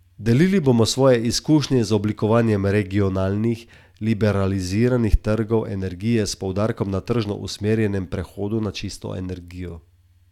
Delili bomo svoje izkušnje z oblikovanjem regionalnih, liberaliziranih trgov energije s poudarkom na tržno usmerjenem prehodu na čisto energijo.